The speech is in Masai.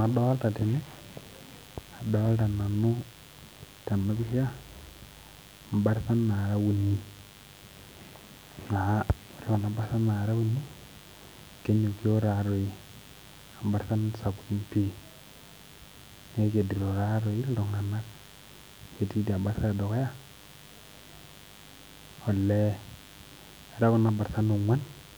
nadolita tene adolita nanu tena pisha ibartan nara uni. Naa ore kuna bartan nara uni kenyokie taadoi, bartan sapukin pii nekedito taadoi iltung'ana. Neeti ebarta ee dukuya ole era kuna bartan ong'uan.